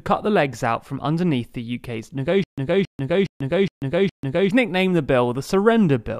cut the legs out from underneath the UK's negotiating nicknamed the bill the Surrender Bill.